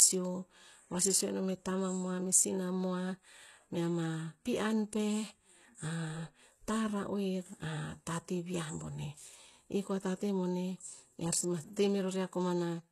vasisio, vasisio nom e tamamua meh sina mua me ama pi'ann pe. tarr ra oer, tateh vi'ah boneh. I kua tateh boneh, ear sih mas temeror iah komano